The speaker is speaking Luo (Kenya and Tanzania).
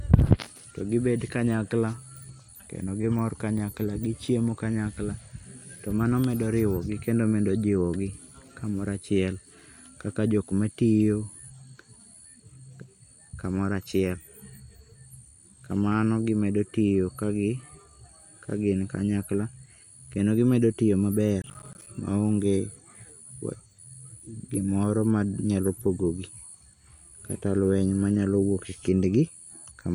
to gibedo kanyakla kendo kimor kanyakla, gichiemo kanyakla to mano medoriwo gi kendo medo jiwo gi kamoro achiel kaka jok matiyo kamoro achiel. Kamano gimedo tiyo kagi kagin kanyakla kendi kimedo tiyo maber maonge gimoro manyalo pogo gi kata lweny manyalo wuok e kindgi.